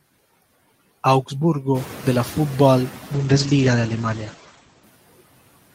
Augsburgo de la Fußball-Bundesliga de Alemania.